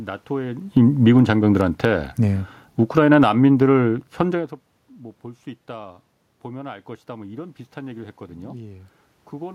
나토의 미군 장병들한테 예. 우크라이나 난민들을 현장에서 뭐 볼 수 있다 보면 알 것이다 뭐 이런 비슷한 얘기를 했거든요. 예.